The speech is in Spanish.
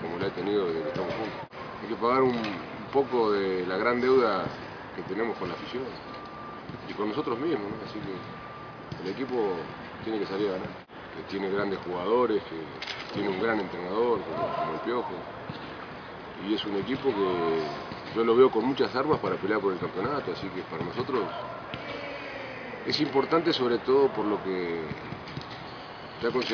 como la he tenido desde que estamos juntos. Hay que pagar un, poco de la gran deuda que tenemos con la afición y con nosotros mismos. Así que el equipo tiene que salir a ganar. Que tiene grandes jugadores, que tiene un gran entrenador como, el Piojo. Y es un equipo que yo lo veo con muchas armas para pelear por el campeonato, así que para nosotros es importante sobre todo por lo que ya